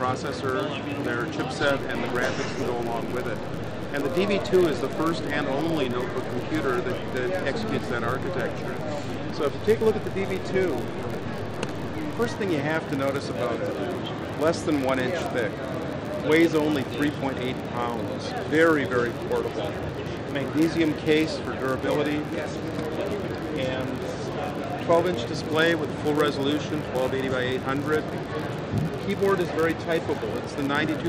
processor, their chipset, and the graphics that go along with it. And the dv2 is the first and only notebook computer that, that executes that architecture. So if you take a look at the dv2, first thing you have to notice about it less than one inch thick, weighs only 3.8 pounds, very, very portable. Magnesium case for durability, and 12 inch display with full resolution, 1280 by 800. Keyboard is very typable. It's the